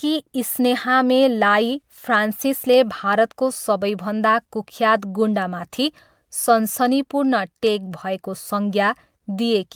की स्नेहा में लाई फ्रान्सिसले भारतको सबैभन्दा कुख्यात गुन्डामाथि सनसनीपूर्ण टेक भएको संज्ञा दिएकी